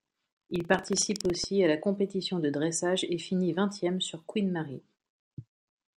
Il participe aussi à la compétition de dressage et finit vingtième sur Queen Mary.